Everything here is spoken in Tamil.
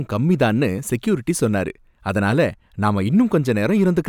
கம்மிதான்னு செக்யூரிட்டி சொன்னாரு. அதனால நாம இன்னும் கொஞ்ச நேரம்